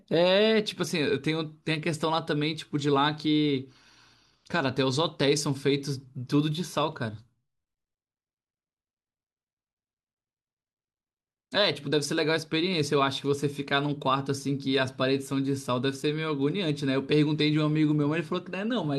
é, tipo assim, eu tenho, tem a questão lá também, tipo, de lá que, cara, até os hotéis são feitos tudo de sal, cara. É, tipo, deve ser legal a experiência. Eu acho que você ficar num quarto assim que as paredes são de sal deve ser meio agoniante, né? Eu perguntei de um amigo meu, mas ele falou que não é não, mas